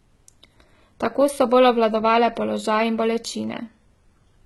Tako so bolj obvladovale položaj in bolečine.